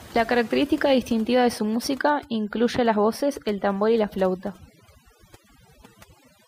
La característica distintiva de su música incluye las voces, el tambor y la flauta.